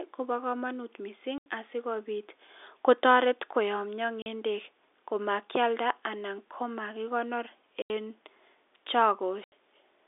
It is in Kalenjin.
kobo kamanut mising asikopit kotoret koyamia ngendek komakialda anan komakikonor eng chokesiek.